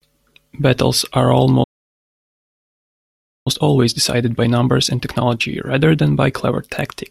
Battles are almost always decided by numbers and technology rather than by clever tactics.